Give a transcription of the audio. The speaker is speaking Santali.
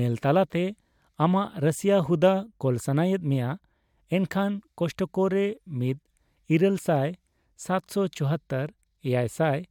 ᱢᱮᱹᱞ ᱛᱟᱞᱟᱛᱮ ᱟᱢᱟᱜ ᱨᱟᱹᱥᱤᱭᱟᱹ ᱦᱩᱫᱟᱹ ᱠᱳᱞ ᱥᱟᱱᱟᱭᱮᱫ ᱢᱮᱭᱟ, ᱮᱱᱠᱷᱟᱱ ᱠᱚᱥᱴᱠᱳᱼᱨᱮ ᱢᱤᱛ ᱼᱤᱨᱟᱹᱞ ᱥᱟᱭ ᱼ᱗᱗᱔ᱮᱭᱟᱭ ᱥᱟᱭ